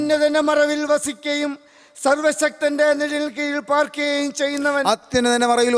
അത്യുന്നതൻ്റെ മറവിൽ വസിക്കുകയും സർവശക്തന്റെ നിഴലിൽ കീഴിൽ പാർക്കുകയും ചെയ്യുന്നവൻ അത്യുന്നതന്റെ മറവിൽ